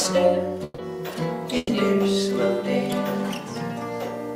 step in your slow dance